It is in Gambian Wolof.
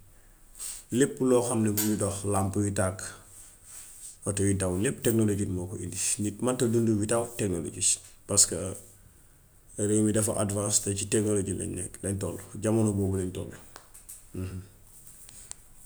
Lépp loo xam ni mingi dox làmp yu tàkk, oto yu daw lépp technology bi moo ko undi. Nit mënta dundu witout technology paska réew mi dafa advance, te ci technology bi lañ nekk lañ tollu. Jamano boobu lañ tollu.